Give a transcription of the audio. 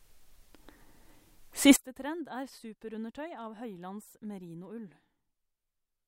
Siste trend er superundertøy av høylands merino-ull.